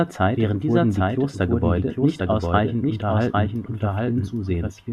Während dieser Zeit wurden die Klostergebäude nicht ausreichend unterhalten und verfielen